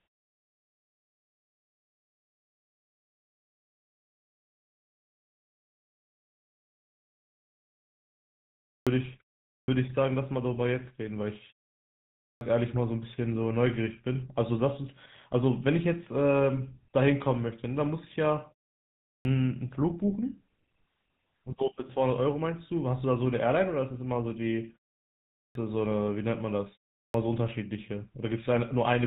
würde ich, würde ich sagen, lass mal darüber jetzt reden, weil ich ganz ehrlich mal so ein bisschen so neugierig bin. Also lass uns, also wenn ich jetzt ähm, dahin kommen möchte, ne, dann muss ich ja mh, einen Flug buchen. So für 200 Euro meinst du? Hast du da so eine Airline oder ist das immer so die, ist so eine, wie nennt man das? Immer so unterschiedliche. Oder gibt es eine, nur eine